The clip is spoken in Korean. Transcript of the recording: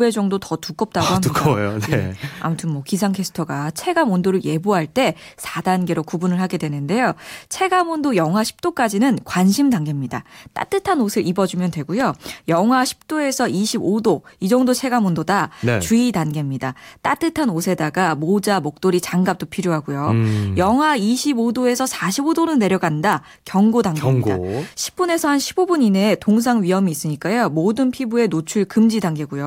정도 더 두껍다고 아, 합니다. 아, 두꺼워요. 네. 네. 아무튼 뭐 기상캐스터가 체감 온도를 예보할 때 4단계로 구분을 하게 되는데요. 체감 온도 영하 10도까지는 관심 단계입니다. 따뜻한 옷을 입어주면 되고요. 영하 10도에서 25도 이 정도 체감 온도다. 네. 주의 단계입니다. 따뜻한 옷에다가 모자, 목도리, 장갑도 필요하고요. 음. 영하 25도에서 45도로 내려간다. 경고 단계입니다. 경고. 10분에서 한 15분 이내에 동상 위험이 있으니까요. 모든 피부에 노출 금지 단계고요.